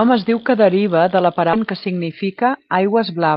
nom es diu que deriva de la paraula que significa 'aigües